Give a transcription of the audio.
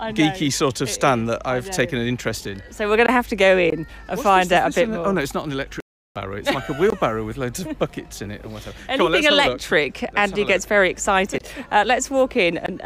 geeky sort of stand that I've taken an interest in. So we're going to have to go in and What's find this, out this a bit more. Oh no, it's not an electric wheelbarrow. It's like a wheelbarrow with loads of buckets in it and whatever. Anything on, electric, Andy gets very excited. Uh, let's walk in and,